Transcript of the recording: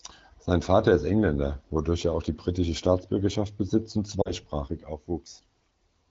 Sein Vater ist Engländer, wodurch er auch die britische Staatsbürgerschaft besitzt und zweisprachig aufwuchs.